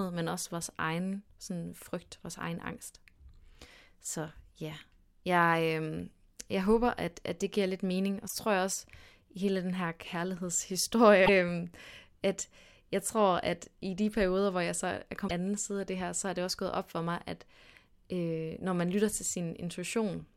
men også vores egen sådan, frygt, vores egen angst. Så ja, jeg, øh, jeg håber, at, at det giver lidt mening, og tror jeg også, i hele den her kærlighedshistorie, øh, at jeg tror, at i de perioder, hvor jeg så er kommet anden side af det her, så er det også gået op for mig, at øh, når man lytter til sin intuition